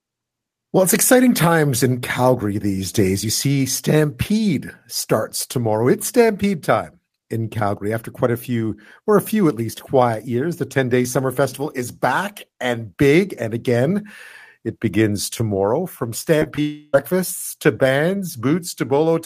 Well, it's exciting times in Calgary these days. You see, Stampede starts tomorrow. It's Stampede time in Calgary. After quite a few, or a few at least, quiet years, the 10 day summer festival is back and big. And again, it begins tomorrow. From Stampede breakfasts to bands, boots to bolo